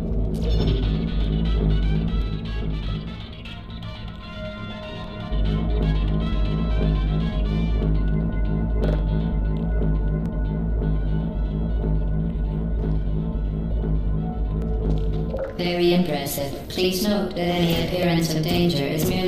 Very impressive. Please note that any appearance of danger is merely